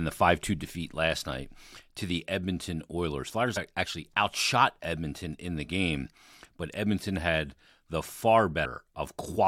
the 5 2 defeat last night to the Edmonton Oilers. Flyers actually outshot Edmonton in the game, but Edmonton had the far better of